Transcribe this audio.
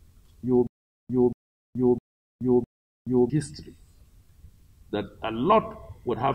you will history. That a lot would have